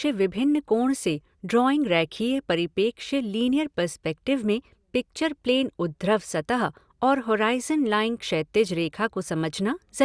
विभिन्न कोण से ड्रॉइंग रैखीय परिप्रेक्ष्य लीनियर पर्स्पेक्टिव में पिक्चर प्लेन ऊर्ध्व सतह और होराइज़न लाइन क्षैतिज रेखा को समझना